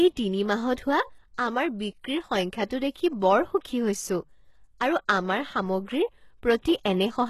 এই তিনিমাহত হোৱা আমাৰ বিক্ৰীৰ সংখ্যাটো দেখি বৰ সুখী হৈছো আৰু আমাৰ সামগ্ৰীৰ প্ৰতি এনে